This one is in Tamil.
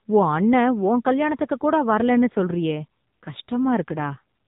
உன் அண்ணே, உன் கல்யாணத்துக்குக்கூட வரலன்னு சொல்றியே... கஷ்டமா இருக்குடா...